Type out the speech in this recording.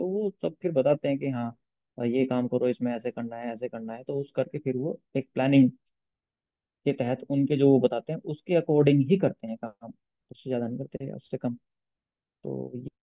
तो वो सब फिर बताते हैं कि हाँ ये काम करो इसमें ऐसे करना है ऐसे करना है तो उस करके फिर वो एक प्लानिंग के तहत उनके जो वो बताते हैं उसके अकॉर्डिंग ही करते हैं काम उससे ज्यादा नहीं करते या उससे कम तो ये